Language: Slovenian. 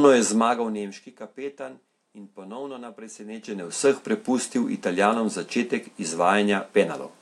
je zmagal nemški kapetan in ponovno na presenečenje vseh prepustil Italijanom začetek izvajanja penalov.